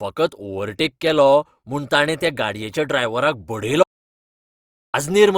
फकत ओव्हरटेक केलो म्हूण ताणे त्या गाडयेच्या ड्रायव्हराक बडयलो आजनेर